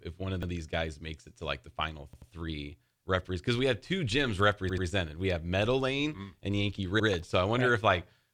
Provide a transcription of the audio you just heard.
if one of these guys makes it to like the final three, represent because we have two gyms represented. We have Meadow Lane mm. and Yankee Ridge. So I wonder if like